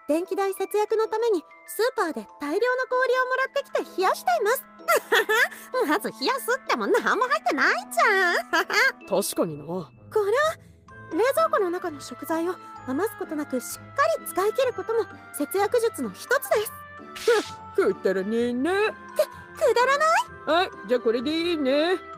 電気代節約のためにスーパーで大量の氷をもらってきて冷やしています まず冷やすっても何も入ってないじゃん確かになこれは冷蔵庫の中の食材を余すことなくしっかり使い切ることも節約術の一つですく食ってるにねってくだらないはいじゃあこれでいいね